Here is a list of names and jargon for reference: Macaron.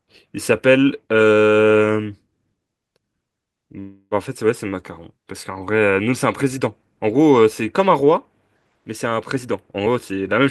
Il s'appelle... euh, Bah, en fait, c'est vrai, c'est Macaron. Parce qu'en vrai, euh, nous, c'est un président. En gros, euh, c'est comme un roi, Mais c'est un président. En gros, c'est la même